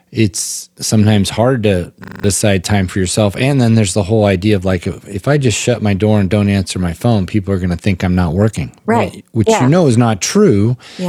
it's sometimes hard to aside time for yourself. And then there's the whole idea of like, if I just shut my door and don't answer my phone, people are going to think I'm not working. Right. Which yeah. you know is not true.